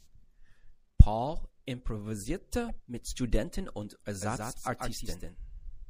Paul improvisierte mit Studenten und Ersatz-Artisten.